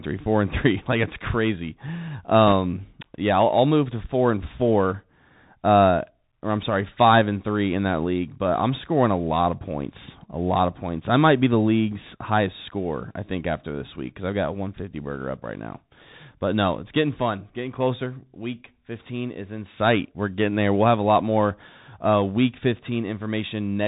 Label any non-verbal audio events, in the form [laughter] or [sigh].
three, four and three. [laughs] Like it's crazy. Um, yeah, I'll, I'll, move to four and four. Uh, or I'm sorry, five and three in that league, but I'm scoring a lot of points. A lot of points. I might be the league's highest score, I think, after this week because I've got 150 burger up right now. But no, it's getting fun, getting closer. Week 15 is in sight. We're getting there. We'll have a lot more uh, week 15 information